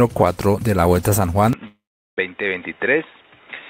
4 de la Vuelta a San Juan 2023. Para un